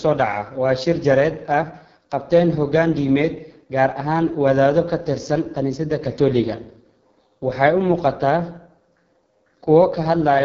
soo dhacaa waa shir jaraaided ah qabteen hogaan dimeed gaar ahaan wadaado ka tirsan qanisada catholic ga , waxeey u muqataa kuwo ka hadlaayo